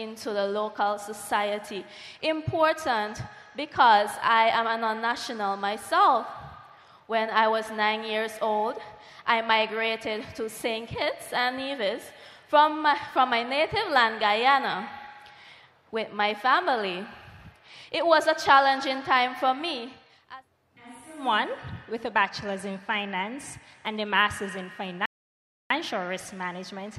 into the local society. Important because I am a non-national myself. When I was nine years old, I migrated to St. Kitts and Nevis from my, from my native land, Guyana, with my family. It was a challenging time for me. As someone with a bachelor's in finance and a master's in financial risk management,